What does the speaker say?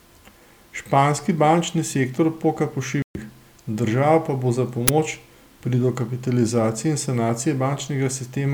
Španski bančni sektor poka po šivih, država pa bo za pomoč pri dokapitalizaciji in sanaciji bančnega sistema